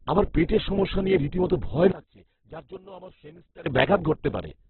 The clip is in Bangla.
আমার পেটের সমস্যা নিয়ে রীতিমতো ভয় লাগছে যার জন্য আমার সেমেস্টারে ব্যাঘাত ঘটতে পারে।